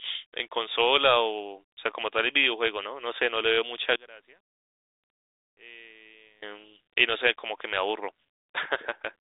en consola o, o sea, como tal el videojuego, ¿no? No sé, no le veo mucha gracia. em, y no sé, como que me aburro.